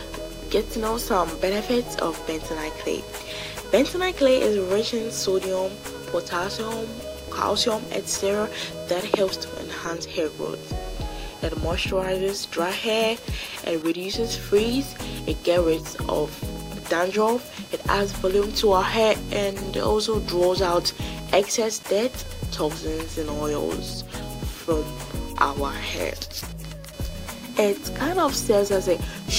get to know some benefits of bentonite clay Bentonite clay is rich in sodium, potassium, calcium, etc. that helps to enhance hair growth. It moisturizes dry hair, it reduces frizz, it gets rid of dandruff, it adds volume to our hair and also draws out excess dead toxins and oils from our hair it kind of serves as a